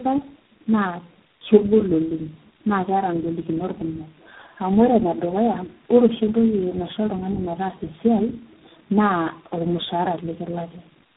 naa kegol oleng naa keeta ngolikinot kumok. amu ore enedukuya, ore oshi entoki naisho oltung'ani metaasa esiai naa olmushaara likilaki,